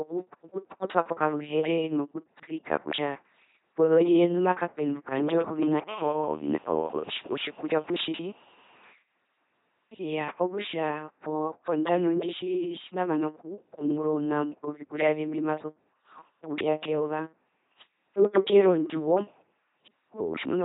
oku okutwapo karuhere nokuzika kutja pozoiri eye ndumakapenduka handje ovina ovina otjikuria oputjiri, iyaa okutja pondandji tjimbamana okungura ouna ovikuria vye mbimaso kuria keuva eutu okuyera ondjiwo tjimuna